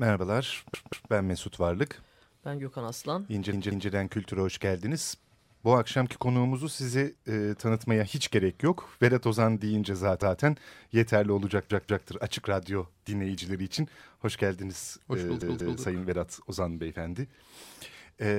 Merhabalar, ben Mesut Varlık. Ben Gökhan Aslan. İnceden Kültür'e hoş geldiniz. Bu akşamki konuğumuzu sizi e, tanıtmaya hiç gerek yok. Vedat Ozan deyince zaten yeterli olacaktır Açık Radyo dinleyicileri için. Hoş geldiniz hoş e, Sayın Vedat Ozan Beyefendi.